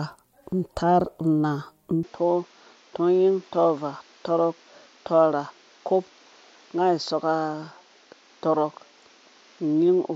taar unaa untɔɔ tɔnyin tɔvaa tɔrɔk tɔrha kop nga awu tɔrɔk unyin